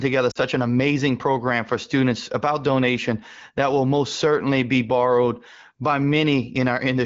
together such an amazing program for students about donation that will most certainly be borrowed by many in our